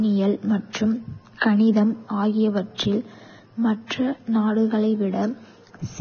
வானியல் மற்றும் கணிதம் ஆகியவற்றில் மற்ற நாடுகளை விட